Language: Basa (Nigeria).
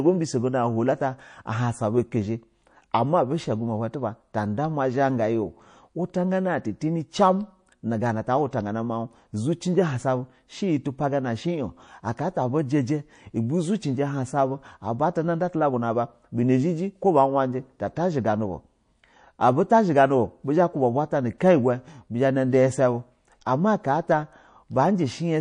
a ba biso gono an na aka ata ahansa aba zha akazhɛ, ama bu shɛ aguma uhin tuba tada mazha ga yo wuta gana an ta tani cimu nu gananɛ ta a uwuta gana mawu zucin a hinsa bu shɛ iyɛtu paga na ushɛ in o aka ata abu jij zuciji ahasa bu kato aba da tula gu na aba huna zhɛji ko ba wariji ta tashɛ ganɛ bu, abu ta zhɛ ga nib u ga bu ata nɛ gayi bu zha na ida yɛsɛ bu ama aka at banji shɛ